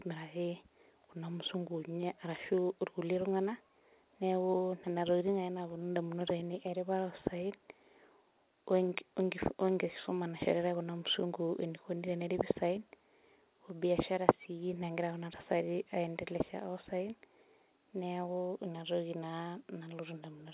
aatimiraki Kuna musunku. arashu kulie tunganak. neeku Nena tokitin ake naalotu damunot ainei. eripata oosaen. enkisuma naishoritae kuna musunku enikoni teneripi kulo saen.o biashara sii nagira Kuna tasati aendeleasha. oosaen neeku Ina toki naa nalotu damunot